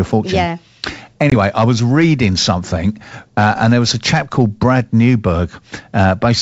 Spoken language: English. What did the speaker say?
a fortune. Yeah. Anyway, I was reading something, uh, and there was a chap called Brad Neuberg, uh, based